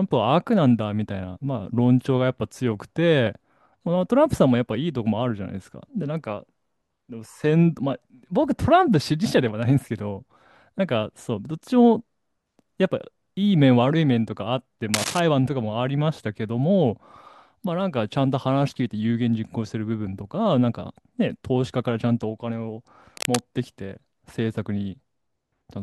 ンプは悪なんだみたいな、まあ論調がやっぱ強くて、まあトランプさんもやっぱいいとこもあるじゃないですか。で、なんかでも先、まあ、僕トランプ支持者ではないんですけど、なんかそう、どっちもやっぱいい面悪い面とかあって、まあ裁判とかもありましたけども、まあなんかちゃんと話聞いて有言実行してる部分とか、なんかね、投資家からちゃんとお金を持ってきて政策にちゃん